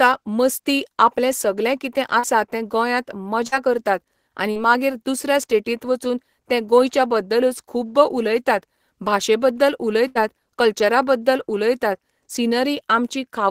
मस्ती आपलें सगलें कितें आसा तें गोंयांत मजां करतात आनी मागीर दुसऱ्या स्टेटींत वचून तें गोंयच्या बद्दलूच खुब्ब उलयतात भाशे बद्दल उलयतात कल्चरा बद्दल उलयतात सिनरी आमची